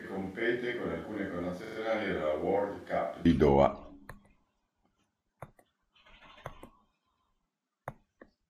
compete con alcune connazionali alla World Cup di Doha.